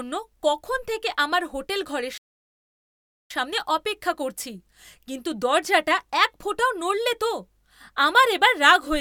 জন্য কখন থেকে আমার হোটেল ঘরের সামনে অপেক্ষা করছি, কিন্তু দরজাটা একফোঁটাও নড়লে তো! আমার এবার রাগ হয়ে